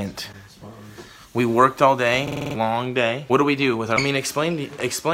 We worked all day. We long day. What do we do with our? I mean, explain, explain